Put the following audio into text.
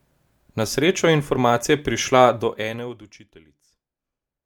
Na srečo je informacija prišla do ene od učiteljic.